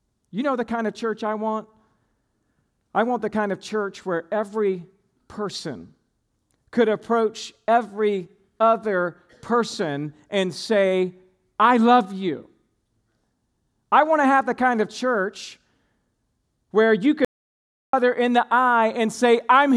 You know the kind of church I want? I want the kind of church where every person could approach every other person and say, I love you. I want to have the kind of church where you could other in the eye and say, I'm